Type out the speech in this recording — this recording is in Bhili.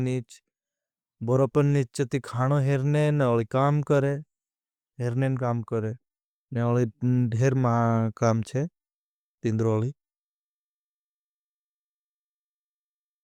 बरोपन नीच थी खानो। हीरने न वली काम करें हीरने न काम करें न वली ध्यार महा काम छे तिंद्रोली।